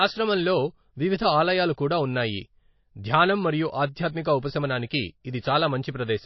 ఆశ్రమంలో వివిధ ఆలయాలు కూడా ఉన్నాయి, ధ్యానం మరియు ఆధ్యాత్మిక ఉపశమనానికి ఇది చాలా మంచి ప్రదేశం.